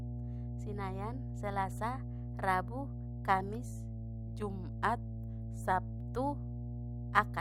Sinayan selasa rabu kamis jumat sabtu akad.